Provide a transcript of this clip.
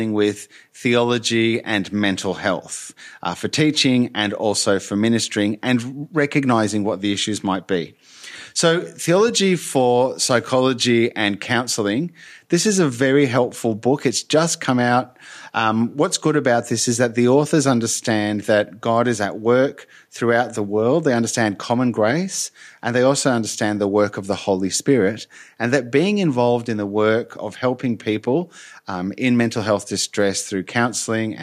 with theology and mental health uh, for teaching and also for ministering and recognizing what the issues might be. So, Theology for Psychology and Counseling. This is a very helpful book. It's just come out. Um, what's good about this is that the authors understand that God is at work throughout the world. They understand common grace and they also understand the work of the Holy Spirit. And that being involved in the work of helping people um, in mental health distress through counseling and